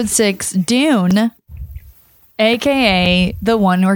six Dune, aka the one where